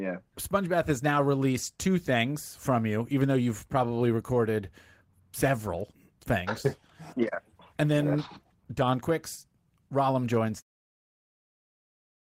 yeah, SpongeBath has now released two things from you, even though you've probably recorded several things. yeah. And then yeah. Don Quick's Rollum joins the band and you feel